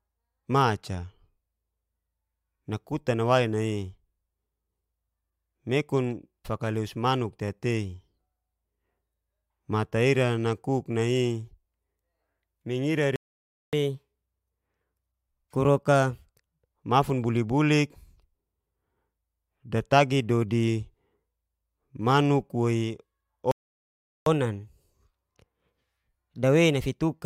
ma'ca nakutan nawai nai'i mekun dafakaleus manuk te tei. mata ira nakuk nai'i mingirari kurok mafun bulibulik datagi dodi manuk woi onan dawei nafituka.